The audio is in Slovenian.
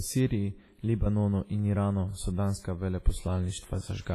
Siriji, Libanonu in Iranu so danska veleposlaništva zažgali.